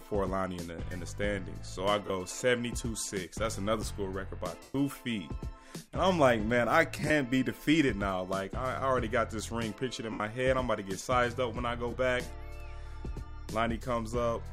before Lonnie in the in the standings. So I go 72-6. That's another school record by two feet. And I'm like, man, I can't be defeated now. Like I already got this ring pictured in my head. I'm about to get sized up when I go back. Lonnie comes up,